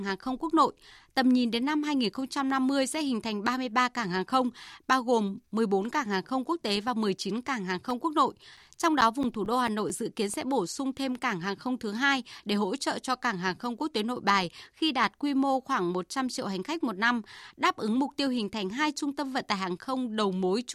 hàng không quốc nội, Tầm nhìn đến năm 2050 sẽ hình thành 33 cảng hàng không, bao gồm 14 cảng hàng không quốc tế và 19 cảng hàng không quốc nội. Trong đó, vùng thủ đô Hà Nội dự kiến sẽ bổ sung thêm cảng hàng không thứ hai để hỗ trợ cho cảng hàng không quốc tế nội bài khi đạt quy mô khoảng 100 triệu hành khách một năm, đáp ứng mục tiêu hình thành hai trung tâm vận tải hàng không đầu mối